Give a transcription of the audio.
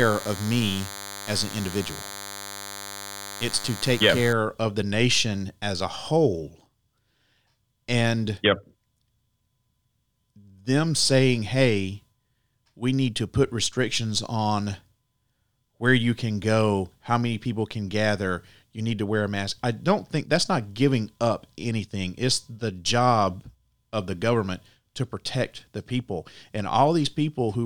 of me as an individual. It's to take yep. care of the nation as a whole. And yep. them saying, hey, we need to put restrictions on where you can go, how many people can gather, you need to wear a mask. I don't think that's not giving up anything. It's the job of the government to protect the people. And all these people who